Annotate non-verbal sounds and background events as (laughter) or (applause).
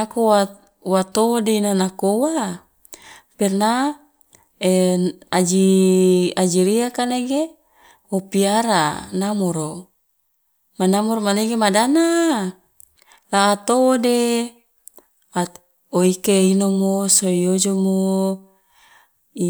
nako wa wa towo de na nako ua? Pernah (hesitation) aji aji ria ka nege o piara namoro, manamoro manege ma dana, la a towo de at o ika inomo so i ojomo (hesitation)